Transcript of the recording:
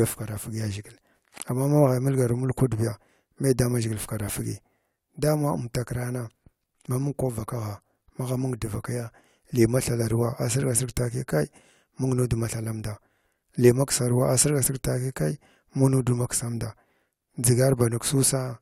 fukara fug ya zhigil ama magha ma’imulgaru mulg kud baya me damazhigil fukara fugi da ma mtakrana mamung kwab vakagha agha mung devakaya li mathala ruwa arsirga sing taki kai mung nud mathalamndan li maksaruwa arsiga sirg taki kai mung nud maksamnda dzigar ba nkəsusa